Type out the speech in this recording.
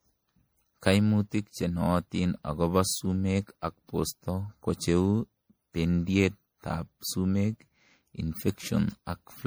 kaimutik chenootin akobo sumek ak bosto kocheu bendiet ab sumek, infections ak